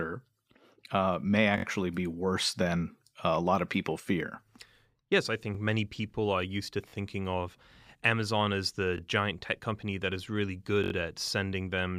uh, may actually be worse than a lot of people fear. Yes, I think many people are used to thinking of Amazon as the giant tech company that is really good at sending them